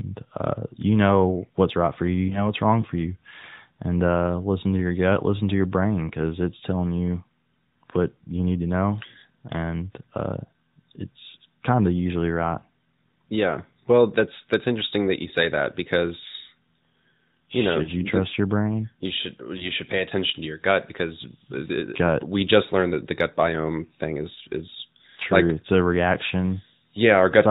uh, you know what's right for you, you what's wrong for you, and uh, listen to your gut, listen to your brain, because it's telling you what you need to know, and uh, it's kind of usually right. Yeah. Well, that's that's interesting that you say that because you know should you trust your brain you should you should pay attention to your gut because gut. we just learned that the gut biome thing is is True. like it's a reaction yeah our gut so